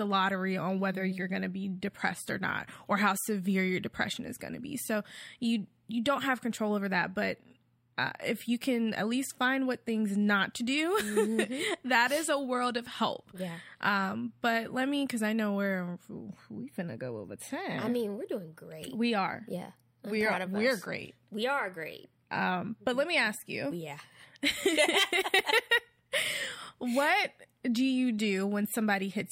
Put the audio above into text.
the lottery on whether you're going to be depressed or not or how severe your depression is going to be. So you you don't have control over that, but uh, if you can at least find what things not to do, mm-hmm. that is a world of hope. Yeah. Um, but let me, because I know we're we finna go over ten. I mean, we're doing great. We are. Yeah. I'm we are. We're great. We are great. Um, but let me ask you. Yeah. what do you do when somebody hits